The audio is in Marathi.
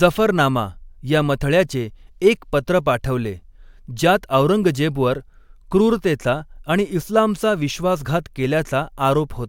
जफरनामा या मथळ्याचे एक पत्र पाठवले, ज्यात औरंगजेबवर क्रूरतेचा आणि इस्लामचा विश्वासघात केल्याचा आरोप